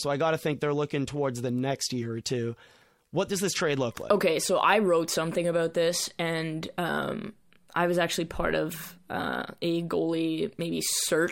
so I got to think they're looking towards the next year or two. What does this trade look like? Okay, so I wrote something about this, and um, I was actually part of uh, a goalie maybe search